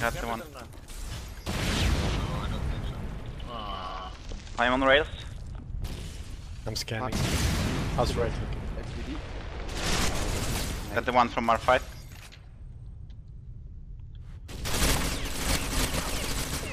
Got the one. I'm on the rails. I'm scanning. How's right looking? Got the one from our fight.